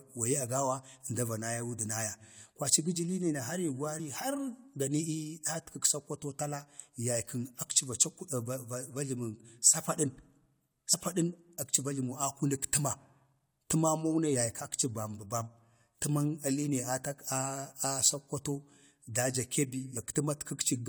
agawa əmda va nayau də naya kwaci gə jə liine na har ii ciwari har ganii ii dəhatkək sakkwa to tala yaykən akci va cakuda va va jləmən sapadən akci va jləmu akunək təma, təmamoupa yaykaci bam bə bam, təman a leena a a sakkwato dajak kebbi yaykək təmatkəkci